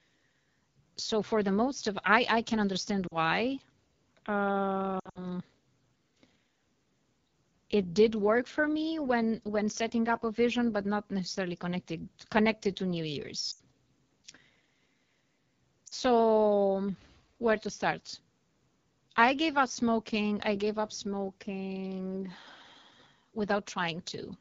So for the most of, I, I can understand why. Um, it did work for me when when setting up a vision, but not necessarily connected connected to New Year's. So where to start? I gave up smoking. I gave up smoking without trying to.